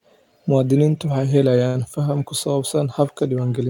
Muwaadiniintu waxay helayaan faham ku saabsan habka diiwaangelinta.